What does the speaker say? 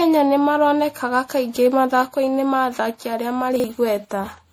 Kenya nĩ maronekaga kaingĩ mathako-inĩ ma athaki arĩa marĩ igweta.